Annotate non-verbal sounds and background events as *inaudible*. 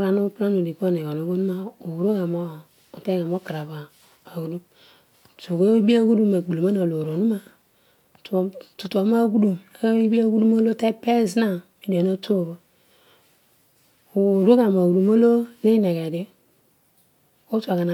kaar olo ana uplan odighi poneghe onogho ohuma *hesitation* utengugha rookarabh aghuduro. Tugh obiaghu duro roa gboloroan alooronuroa tutua miibi aghudure olo tepel ziina medie natuobho urughugha roa ghudu roolo ineghedio utuaghaba